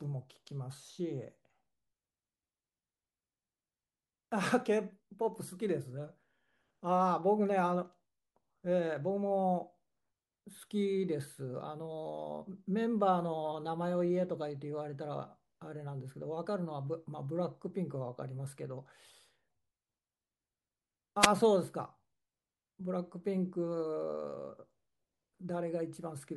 も聴きますし、あ、K-POP 好きですね。ああ、僕ね、あの、ええ僕も好きです。あの、メンバーの名前を言えとか言って言われたらあれなんですけど、分かるのはブ、まあ、ブラックピンクは分かりますけど、ああ、そうですか。ブラックピンク、誰が一番好き